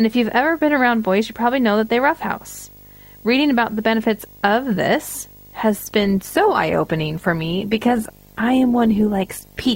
if you've ever been around boys, you probably know that they roughhouse. Reading about the benefits of this has been so eye opening for me because I am one who likes